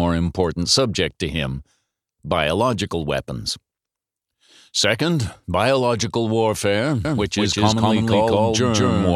more important subject to him biological weapons. Second, biological warfare, which is commonly called germ